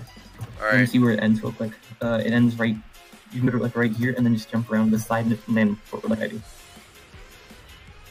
it. Alright. Let me see where it ends real quick. Uh, it ends right. You can go to like right here, and then just jump around the side and then forward like I do.